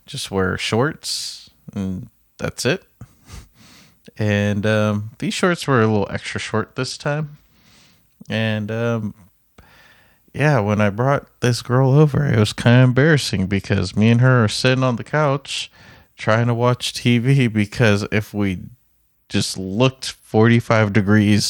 just wear shorts, and that's it. And um, these shorts were a little extra short this time. And um, yeah, when I brought this girl over, it was kind of embarrassing because me and her are sitting on the couch trying to watch TV because if we just looked 45 degrees